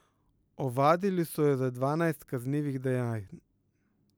Ovadili so ju za dvanajst kaznivih dejanj.